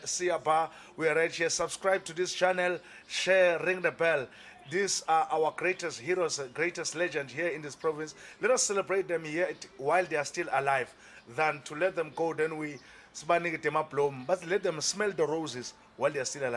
Siaba. We are right here. Subscribe to this channel, share, ring the bell. These are our greatest heroes, uh, greatest legend here in this province. Let us celebrate them here while they are still alive than to let them go. Then we but let them smell the roses while they are still